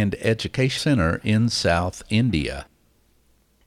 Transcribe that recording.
and educational center in South India